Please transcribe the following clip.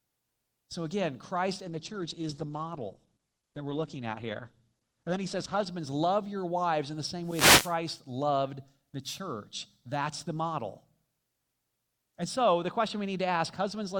So again, Christ and the church is the model that we're looking at here. And then he says, Husbands, love your wives in the same way that Christ loved the church. That's the model. And so the question we need to ask Husbands, let's